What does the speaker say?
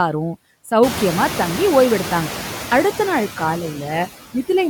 எல்லாரும் சௌக்கியமா தங்கி ஓய்வெடுத்தாங்க அடுத்த நாள் காலையில மிதிலை